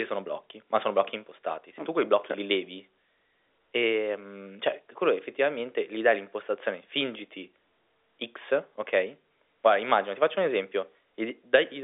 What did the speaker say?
sono blocchi, ma sono blocchi impostati. Se tu quei blocchi li levi, e, ehm, cioè, quello effettivamente gli dai l'impostazione, fingiti X, ok? Guarda, immagino, ti faccio un esempio, gli dai, gli